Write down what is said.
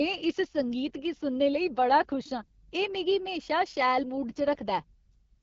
में इस संगीत गी सुनने लेई बड़ा खुश आं। एह् मिगी म्हेशा सैल मूड च रखदा ऐ।